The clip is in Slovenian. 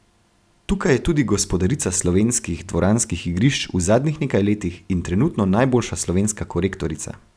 Tukaj je tudi gospodarica slovenskih dvoranskih igrišč v zadnjih nekaj letih in trenutno najboljša slovenska korektorica.